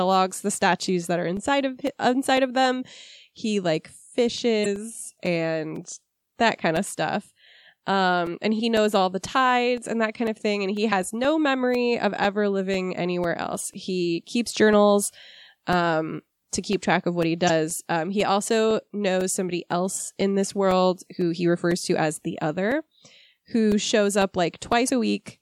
catalogs the statues that are inside of inside of them. He like fishes and that kind of stuff. Um, and he knows all the tides and that kind of thing. And he has no memory of ever living anywhere else. He keeps journals um, to keep track of what he does. Um, he also knows somebody else in this world who he refers to as the other, who shows up like twice a week